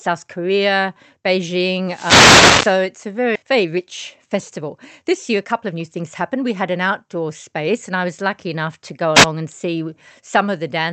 South Korea, Beijing. Um, so it's a very very rich festival. This year, a couple of new things happened. We had an outdoor space, and I was lucky enough to go along and see some of the